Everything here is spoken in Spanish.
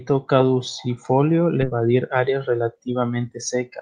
hábito caducifolio le invadir áreas relativamente secas.